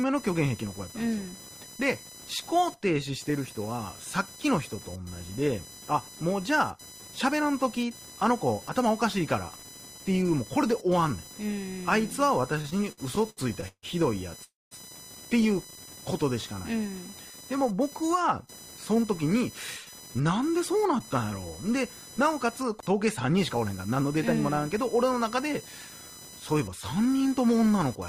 目の虚言癖の子やったんですよ。うん、で、思考停止してる人は、さっきの人と同じで、あ、もうじゃあ、喋らん時あの子、頭おかしいから、っていう、もうこれで終わんねん。あいつは私に嘘ついたひどいやつ、っていうことでしかない。うん、でも僕は、その時に、なんでそうなったんやろで、なおかつ、統計3人しかおれへんから、何のデータにもならんけど、うん、俺の中で、そういえば3人とも女の子